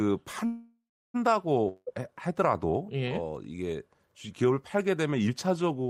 그 판다고 하더라도 예. 어, 이게 기업을 팔게 되면